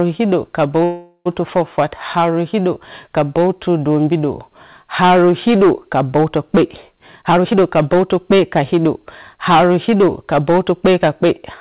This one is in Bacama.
hiɗǝ ka bǝwtǝ ka fwafwat haru hiɗǝ ka bǝwtǝ ka dombidǝ haru hiɗǝ ka bǝwtǝ kpe haru hiɗǝ ka bǝwtǝ kpe ka hiɗǝ haru hiɗǝ ka bǝwtǝ kpe ka kpe